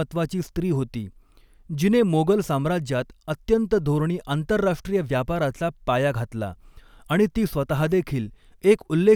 व्यक्तिमत्त्वाची स्त्री होती, जिने मोगल साम्राज्यात अत्यंत धोरणी आंतरराष्ट्रीय व्यापाराचा पाया घातला आणि ती स्वतहादेखील एक